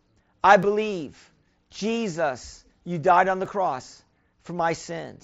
I believe, Jesus, you died on the cross for my sins.